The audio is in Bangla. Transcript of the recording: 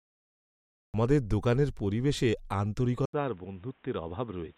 আমাদের দোকানের পরিবেশে আন্তরিকতা আর বন্ধুত্বের অভাব রয়েছে।